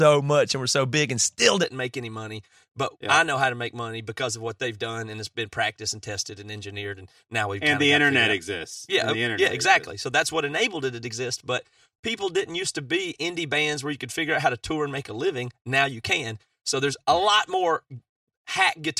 so much and were so big and still didn't make any money. But yeah. I know how to make money because of what they've done and it's been practiced and tested and engineered. And now we've and the internet exists. Yeah, the internet yeah, exactly. Exists. So that's what enabled it to exist. But people didn't used to be indie bands where you could figure out how to tour and make a living. Now you can. So there's a lot more hack